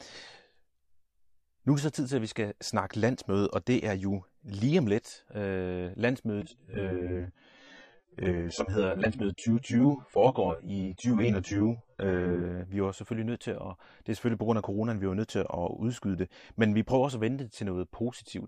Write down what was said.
Nu er det så tid til, at vi skal snakke landsmøde, og det er jo lige om lidt øh, landsmødet, øh, øh, som hedder landsmødet 2020, foregår i 2021. Øh, vi var selvfølgelig nødt til at, det er selvfølgelig på grund af corona, vi var nødt til at udskyde det, men vi prøver også at vente til noget positivt,